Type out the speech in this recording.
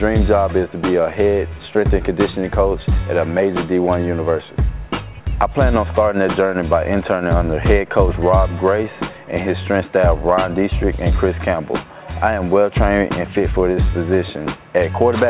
dream job is to be a head strength and conditioning coach at a major D1 university. I plan on starting that journey by interning under head coach Rob Grace and his strength staff Ron Diestrich and Chris Campbell. I am well trained and fit for this position. At quarterback